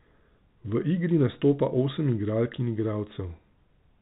V igri nastopa osem igralk in igralcev.